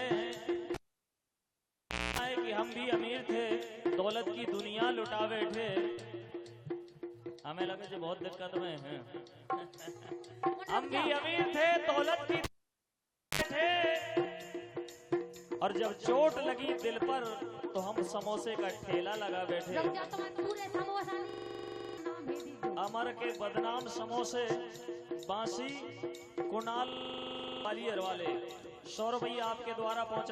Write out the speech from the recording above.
है कि हम भी अमीर थे दौलत की दुनिया लुटा बैठे हमें लगे जो बहुत दिक्कत में है हम भी अमीर थे दौलत की बैठे और जब चोट लगी दिल पर तो हम समोसे का ठेला लगा बैठे तो अमर के बदनाम समोसे बांसी कुणाल ग्वालियर वाले सौरभ आपके द्वारा पहुंचाए